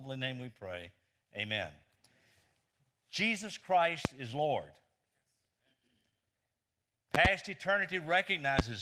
name we pray. Amen. Jesus Christ is Lord. Past eternity recognizes